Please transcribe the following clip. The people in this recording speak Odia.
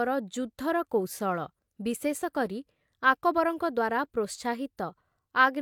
ଯୁଦ୍ଧର କୌଶଳ, ବିଶେଷ କରି ଆକବରଙ୍କ ଦ୍ୱାରା ପ୍ରୋତ୍ସାହିତ